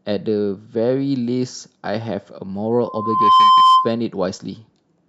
at the very least I have a moral obligation to spend it wisely